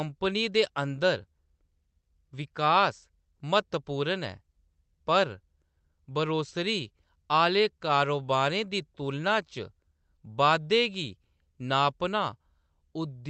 company दे अंदर विकास म्हत्तवपूर्ण ऐ, पर बरोसरी आह्‌ले कारोबारें दी तुलना च बाद्धे गी नापना